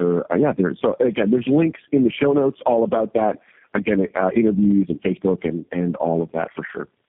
they're uh, yeah they're so again there's links in the show notes all about that again uh, interviews and Facebook and and all of that for sure.